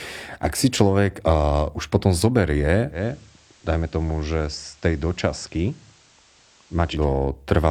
Ak si človek uh, už potom zoberie, dajme tomu, že z tej dočasky mačičku do